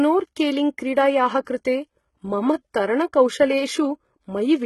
snorkelling क्रीडायाः कृते मम तरणकौशलेषु मयि